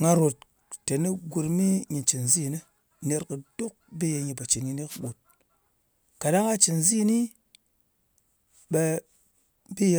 Nga rot teni gurmɨ nyɨ cɨn nzinɨ ner kɨ duk bi ye nyɨ pò cɨn kɨnɨ kɨɓut. Kaɗang gha cɨn nzinɨ bi ye